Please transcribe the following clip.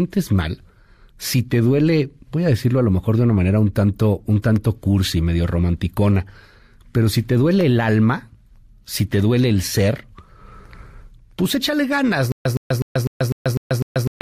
sientes mal, si te duele, voy a decirlo a lo mejor de una manera un tanto, un tanto cursi, medio romanticona, pero si te duele el alma, si te duele el ser, pues échale ganas,